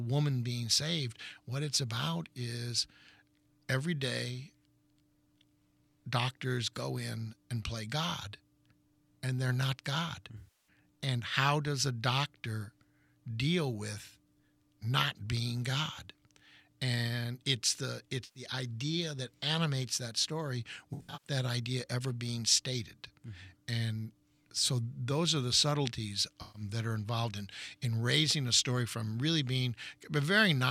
woman being saved what it's about is every day doctors go in and play god and they're not god mm-hmm and how does a doctor deal with not being God? And it's the it's idea that animates that story without that idea ever being stated. Mm-hmm. And so those are the subtleties um, that are involved in in raising a story from really being a very